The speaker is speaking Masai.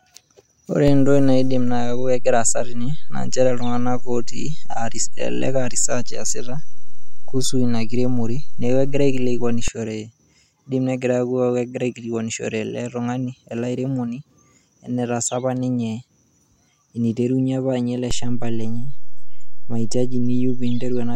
Ore entoki naidim naa egira aasa tene naa inchere ltunganak ogira atii elelek naa research easita kuhusu ina kiremore naaku egira aikilikwanushore ale tungani ale airemoni netaasa apa ninye, neiterunye apa anya ale lshamba lenye maitaji niyeu piinteru ena